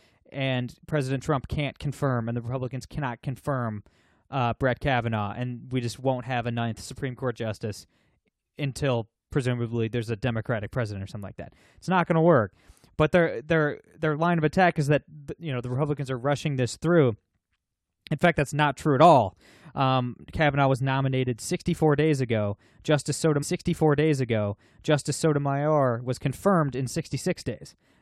and President Trump can't confirm and the Republicans cannot confirm uh, Brett Kavanaugh and we just won't have a ninth Supreme Court justice until presumably there's a Democratic president or something like that. It's not going to work. But their their their line of attack is that you know the Republicans are rushing this through. In fact, that's not true at all. Um, Kavanaugh was nominated 64 days ago. Justice Sotomayor was confirmed in 66 days.